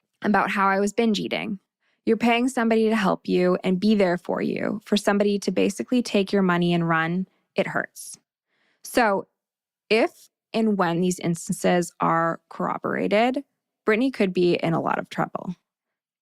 about how I was binge eating. You're paying somebody to help you and be there for you, for somebody to basically take your money and run. It hurts. So, if and when these instances are corroborated, Brittany could be in a lot of trouble.